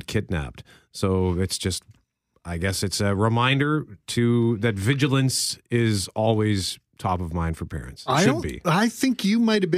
kidnapped. So it's just, I guess it's a reminder to that vigilance is always top of mind for parents. It I should be. I think you might have